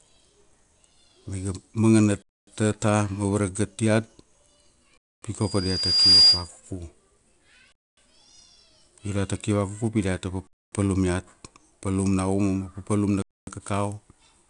Maiga managana tata ma varagat diat pi koko diata ki vakvakuku. Pi diata ki vakvakuku pi diata papalum iat. Papalum na uma ma papalum na kakao